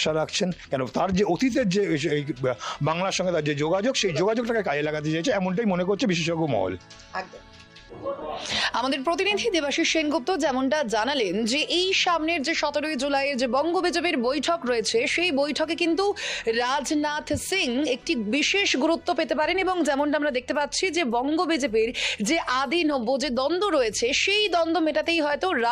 রাখছেন কেন তার যে অতীতের যে বাংলার সঙ্গে তার যে যোগাযোগ সেই যোগাযোগটাকে কাজে লাগাতে চাইছে এমনটাই মনে করছে বিশেষজ্ঞ মহল আমাদের প্রতিনিধি দেবাশিস সেনগুপ্ত যেমনটা জানালেন যে এই সামনের যে সতেরোই জুলাইয়ের যে বঙ্গ বৈঠক রয়েছে সেই বৈঠকে কিন্তু রাজনাথ সিং একটি বিশেষ গুরুত্ব পেতে পারেন এবং যেমনটা আমরা দেখতে পাচ্ছি যে বঙ্গ বিজেপির যে আদি নব্য যে দ্বন্দ্ব রয়েছে সেই দ্বন্দ্ব মেটাতেই হয়তো